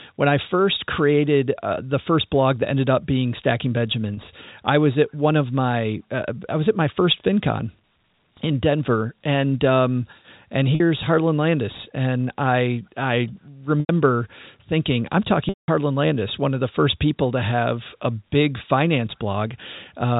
when I first created uh, the first blog that ended up being Stacking Benjamins. I was at one of my uh, I was at my first FinCon in Denver, and um, and here's Harlan Landes, and I I remember thinking I'm talking Harlan Landes, one of the first people to have a big finance blog, um,